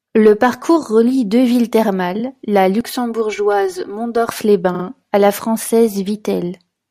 Le parcours relie deux villes thermales, la luxembourgeoise Mondorf-les-Bains à la française Vittel.